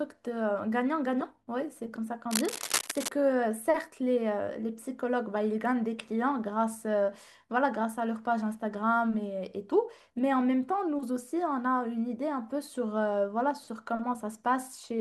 de euh, gagnant-gagnant. Oui, c'est comme ça qu'on dit. C'est que euh, certes, les, euh, les psychologues, bah, ils gagnent des clients grâce, euh, voilà, grâce à leur page Instagram et, et tout. Mais en même temps, nous aussi, on a une idée un peu sur, euh, voilà, sur comment ça se passe